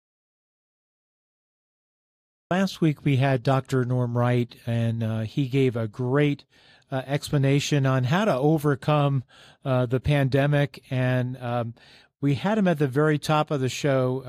last week we had Dr. Norm Wright, and uh, he gave a great uh, explanation on how to overcome uh, the pandemic. And um, we had him at the very top of the show